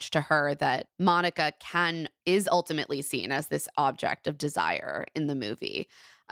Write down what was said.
to her that Monica can, is ultimately seen as this object of desire in the movie.